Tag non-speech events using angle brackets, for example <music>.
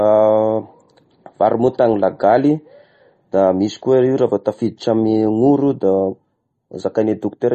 <hesitation> haromota, ny lagaly, da misy koa io rehefa tafiditra amin'ny oro da zakaigny dokotera